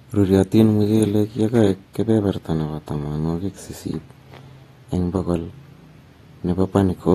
Ruryotin mchelek yekokoek kebeberta nebo tamanwokik sisit eng bokol nebo panicles